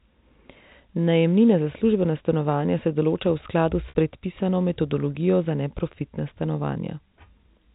Najemnina za službena stanovanja se določa v skladu s predpisano metodologijo za neprofitna stanovanja.